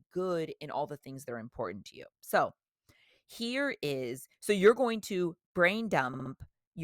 good in all the things that are important to you. So, here is so you're going to brain dump